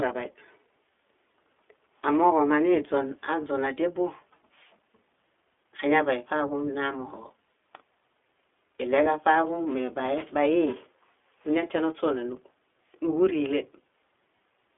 Amooġo maniźon aźon ádiabon añaḃaiṗaġu minamooġo. Iɭeġaṗaġun me baeb baiyi buñatian ośona núḃurile.